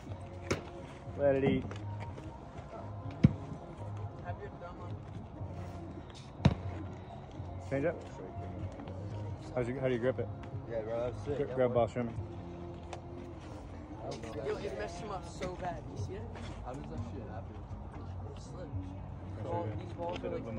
Let it eat. Have your thumb Change up. How's your, how do you grip it? Yeah, bro, that's sick. Grip, grab boss from me. Yo, it messed him up so bad. You see it? How does that shit happen? Dude, it slipped. So, these balls are